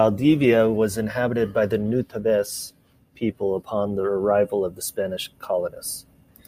Valdivia was inhabited by the Nutabes people upon the arrival of the Spanish colonists.